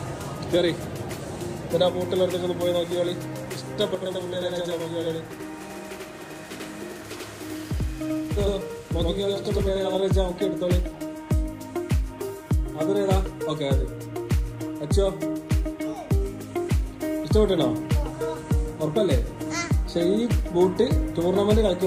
കയറി ഇത്തരം ബൂട്ടിലൊക്കെ പോയി നോക്കി കളി ഇഷ്ടപ്പെട്ട ബൂട്ടേലാച്ചാൽ നോക്കി കളി നോക്കിക്കോ ഇഷ്ടപ്പെട്ട കളർ വെച്ചാൽ നോക്കി എടുത്തോളി മധുര ഓക്കെ അച്ചോ ഇഷ്ടപ്പെട്ടോ ഉറപ്പല്ലേ പക്ഷെ ഈ ബൂട്ട് ടൂർണമെന്റ് കളിക്കുമ്പോൾ